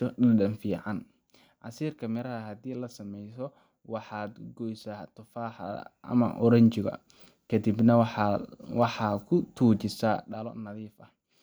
dhadhan fiican. Casiirka miraha haddii la samaynayo, waxaad goysaa tufaax ama oranjo, kadibna waxaad ku tuujisaa dhalo nadiif ah.